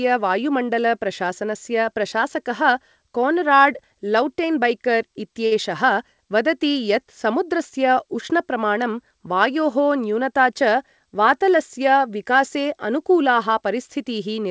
वायुमण्डल प्रशासनस्य प्रशासकः कोनराड् लौटेन्बैकर् इत्येषः वदति यत् समुद्रस्य उष्ण प्रमाणं, वायोः न्यूनता च वातलस्य विकासे अनुकूलाः परिस्थितीः